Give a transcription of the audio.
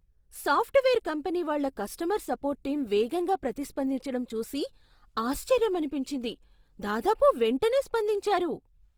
Software company వాళ్ళ customer support team వేగంగా ప్రతిస్పందించడం చూసి ఆశ్చర్యమనిపించింది. దాదాపు వెంటనే స్పందించారు!